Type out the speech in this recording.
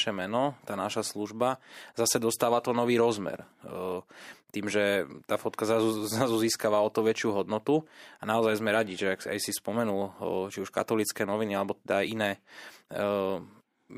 meno, tá naša služba. Zase dostáva to nový rozmer. E, tým, že tá fotka zrazu získava o to väčšiu hodnotu. A naozaj sme radi, že ak aj si spomenul, či už katolické noviny, alebo teda iné